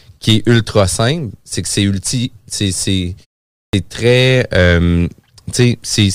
qui est ultra simple, c'est que c'est ulti, c'est, c'est, très euh, c'est